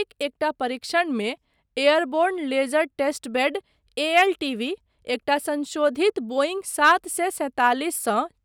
एकटा परीक्षणमे airborne laser testbed ALTB, एकटा संशोधित बोइंग सात सए सैंतालिस सँ